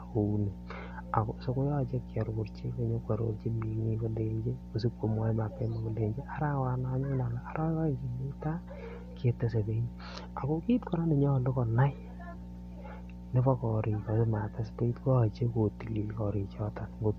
ak kouni so koyoche kiarorchi konyo koarorchi bik kolenji kosib komwoi mapema kolenji arawa non nyone anan arawek aeng chemi ta ketese beit ako kit kora ne nyolu konai nebo korik yon mates beit ko koyoche kotilil korichoto ngot